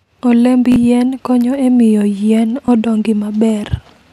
Olemb yien konyo e miyo yien odongi maber.